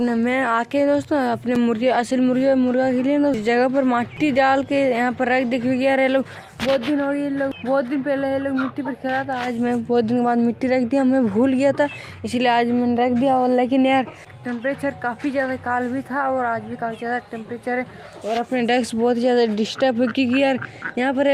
अपने मैं आके दोस्तों अपने मुर्गे असल मुर्गे मुर्गा के लिए जगह पर माटी डाल के यहाँ पर रख देख गया लोग बहुत दिन हो गए लोग बहुत दिन पहले ये लोग मिट्टी पर खेला था आज मैं बहुत दिन के बाद मिट्टी रख दिया मैं भूल गया था इसीलिए आज मैंने रख दिया और लेकिन यार टेम्परेचर काफ़ी ज़्यादा काल भी था और आज भी काफ़ी ज़्यादा टेम्परेचर है और अपने डेस्क बहुत ज़्यादा डिस्टर्ब क्योंकि यार यहाँ पर ये